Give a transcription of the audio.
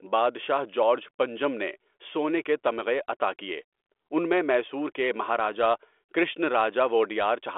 بادشاہ جارج پنجم نے سونے کے تمغہ عطا کئے، ان میں میسور کے مہاراجہ کرشناراجہ وؤڈیار